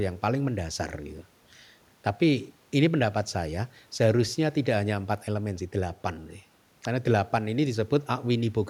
yang paling mendasar gitu. Tapi ini pendapat saya, seharusnya tidak hanya empat elemen sih, delapan Nih. Karena delapan ini disebut akwini boga,